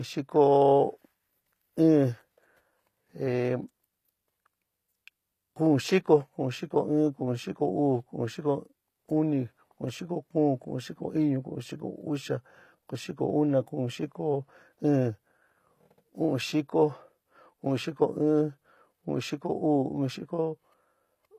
xiko ɨɨn, ehh, kuun xiko, kuun xiko in, kuun xiko uu, kuun xiko uni, kuun xiko kuún, kuun xiko iñu, kuun xiko uxia, kuun xiko una, kuun xiko iin, u'un xiko, uun xiko in, kuun xiko uu, kuun xiko